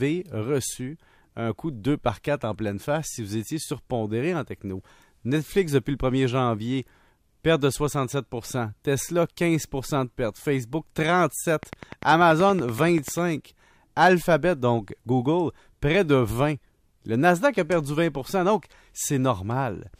avez reçu un coup de 2 par 4 en pleine face si vous étiez surpondéré en techno. Netflix, depuis le 1er janvier, perte de 67 Tesla, 15 de perte. Facebook, 37 Amazon, 25 Alphabet, donc Google, près de 20. Le Nasdaq a perdu 20 donc c'est normal